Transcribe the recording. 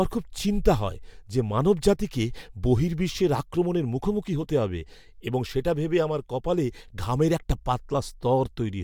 খুব চিন্তা হয় যে মানবজাতিকে বহির্বিশ্বের আক্রমণের মুখোমুখি হতে হবে এবং সেটা ভেবে আমার কপালে ঘামের একটা পাতলা স্তর তৈরি